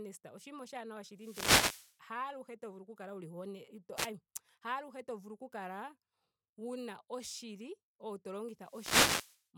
omilongo ne nahetatu. omilongo